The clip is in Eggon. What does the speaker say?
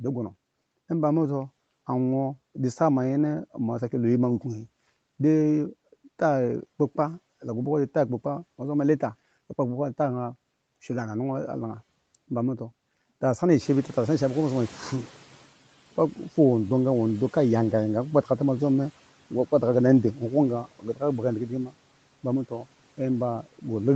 din kono a din a zshi a tou din bi sa ma ande lo yi ma kukuun amba din te kpe kip mozo mi lette dim chi ga da anan bwo la wo azo emba to ta tasana light a boga zoma shishi din tou wodo yagayaga kpa la kpekpe adaga kende de. emba mi ta ame kpa mo